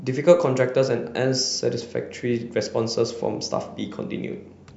difficult contractors and unsatisfactory responses from Staff B continued